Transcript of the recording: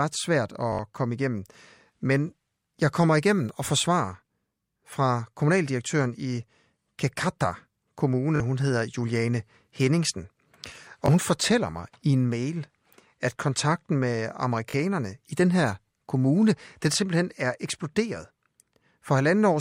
ret svært at komme igennem, men jeg kommer igennem og får svar fra kommunaldirektøren i Kekata Kommune, hun hedder Juliane Henningsen. Og hun fortæller mig i en mail, at kontakten med amerikanerne i den her kommune, den simpelthen er eksploderet. For halvanden år